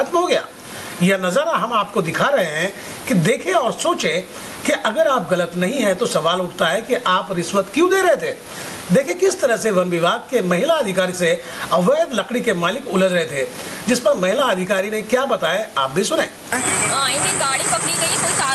खत्म हो गया यह नज़ारा हम आपको दिखा रहे हैं कि देखें और सोचें कि अगर आप गलत नहीं हैं तो सवाल उठता है कि आप रिश्वत क्यों दे रहे थे देखिए किस तरह से वन विभाग के महिला अधिकारी से अवैध लकड़ी के मालिक उलझ रहे थे जिस पर महिला अधिकारी ने क्या बताया आप भी सुने हाँ, इनकी गाड़ी पकड़ी गई कोई कागज